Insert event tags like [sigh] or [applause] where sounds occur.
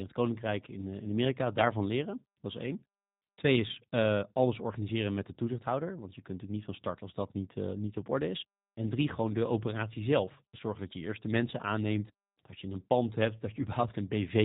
Koninkrijk, in, eh, in Amerika. Daarvan leren, dat is één. Twee is eh, alles organiseren met de toezichthouder. Want je kunt natuurlijk niet van start als dat niet, niet op orde is. En drie, gewoon de operatie zelf. Dus zorgen dat je eerst de mensen aanneemt. Dat je een pand hebt, dat je [laughs] überhaupt een BV